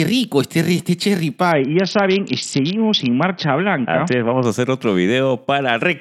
rico este, este cherry pie. Y ya saben, seguimos en Marcha Blanca. Así es, vamos a hacer otro video para